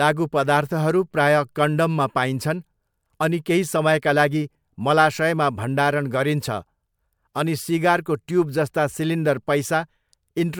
लागुपदार्थहरू प्रायः कन्डममा पाइन्छन् अनि केही समयका लागि मलाशयमा भण्डारण गरिन्छ अनि सिगारको ट्युब जस्ता सिलिन्डर पैसा,